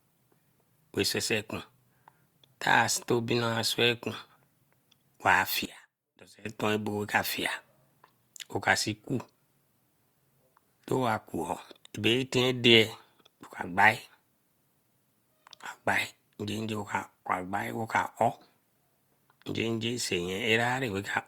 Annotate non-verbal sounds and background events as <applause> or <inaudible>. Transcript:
wey sese kun <unintelligible> afie sai ton abo a fie. Oka si coo towa coo, e tien deye oka gbae, agbae injo raka oor jenjenseyen arari raka